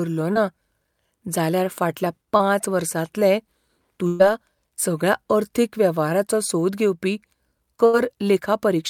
भरलोना, जाल्यार फाटल्या पांच वर्सांतले तुज्या सगळ्या अर्थीक वेव्हाराचो सोद घेवपी कर लेखापरीक्षणाचे